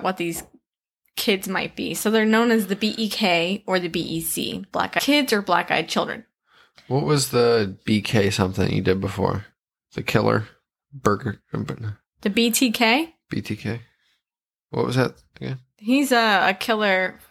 what these kids might be. So they're known as the BEK or the BEC, black kids or black eyed children. What was the BK something you did before? The killer burger. The BTK? BTK. What was that again? He's a, a killer